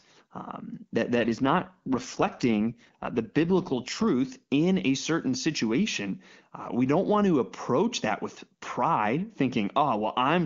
um, that, that is not reflecting uh, the biblical truth in a certain situation. Uh, we don't want to approach that with pride, thinking, oh, well, I'm